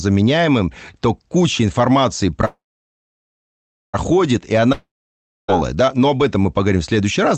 взаимозаменяемым, то куча информации проходит, и она тяжелая. Да? Но об этом мы поговорим в следующий раз.